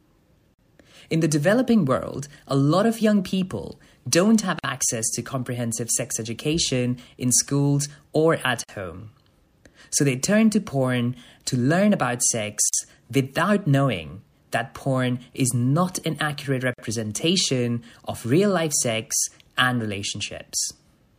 In the developing world, a lot of young people don't have access to comprehensive sex education in schools or at home. So they turn to porn to learn about sex without knowing that porn is not an accurate representation of real life sex and relationships.